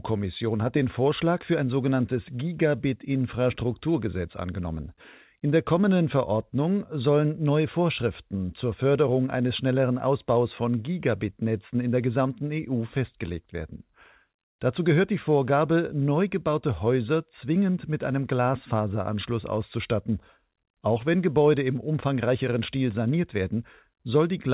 EU-Kommission hat den Vorschlag für ein sogenanntes Gigabit-Infrastrukturgesetz angenommen. In der kommenden Verordnung sollen neue Vorschriften zur Förderung eines schnelleren Ausbaus von Gigabit-Netzen in der gesamten EU festgelegt werden. Dazu gehört die Vorgabe, neu gebaute Häuser zwingend mit einem Glasfaseranschluss auszustatten. Auch wenn Gebäude im umfangreicheren Stil saniert werden, soll die